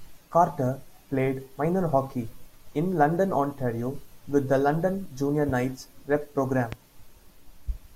Carter played minor hockey in London, Ontario, with the London Jr. Knights rep program.